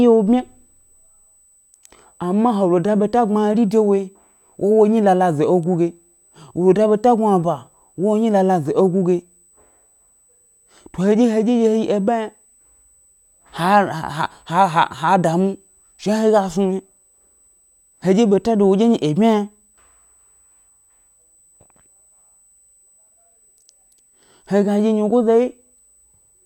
wo bmya, ama he lo da ɓeta gbmari de wo yi, wa wo nyi la la ze egu ge, wo da ɓeta gnuaba, wa wo nyi la la ze egu ge, heɗye heɗye ɗye he yi eɓa yna, ha ha ha ha ha damu shna he ga snu heɗye ɓeta de woɗye nyi yi è bmya yna, he ga ɗye nyigoza ʻwye,